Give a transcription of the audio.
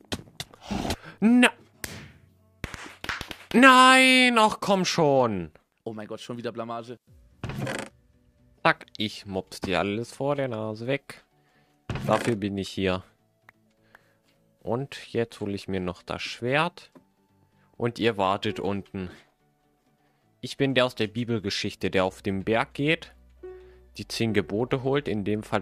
Na. Nein, ach komm schon. Oh mein Gott, schon wieder Blamage. Zack, ich mobs dir alles vor der Nase weg. Dafür bin ich hier. Und jetzt hole ich mir noch das Schwert. Und ihr wartet unten. Ich bin der aus der Bibelgeschichte, der auf den Berg geht. Die zehn Gebote holt, in dem Fall